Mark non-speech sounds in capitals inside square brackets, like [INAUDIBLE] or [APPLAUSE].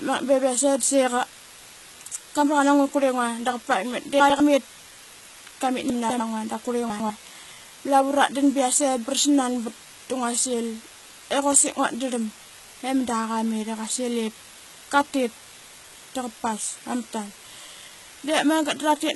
qamraqan a ngua iqurlingua da ga paitmat de qamit nam nangua da qurlinga. A ma lavu ratdan ba yase brasnan [NOISE] [UNINTELLIGIBLE] bat da ngua sil i quasik nguat drlam i mada qamit i da sil ip gatit da qa pas ama tal de magat dratit